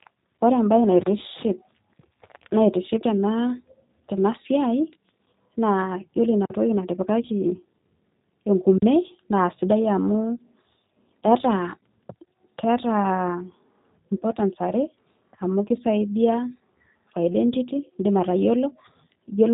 Ore embae naitiship tenasiai na ore inatoki natipikaki enkume na sidai amu kisaidia identity iyolou